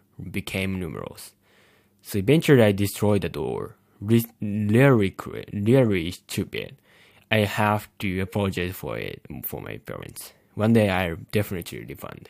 became numerous. So eventually I destroyed the door. really, really stupid. I have to apologize for it for my parents. One day I'll definitely refund.